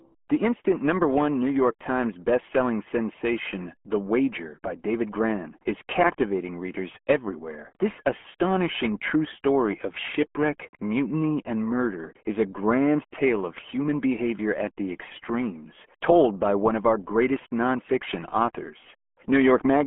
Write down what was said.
The instant number one New York Times best-selling sensation, The Wager by David Grann, is captivating readers everywhere. This astonishing true story of shipwreck, mutiny, and murder is a grand tale of human behavior at the extremes, told by one of our greatest nonfiction authors. New York